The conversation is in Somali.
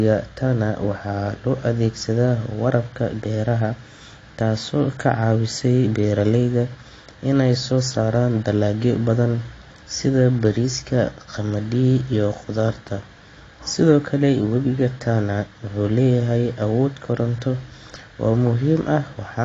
Tana waxaa loo adeegsadaa waraabka beeraha, taasoo ka caawisa beeraleyda inay soo saaraan dalagyo badan sida bariiska, qamadi, iyo khudaarta. Sidoo kale, webiga Tana wuxuu leeyahay awood koronto oo muhiim ah,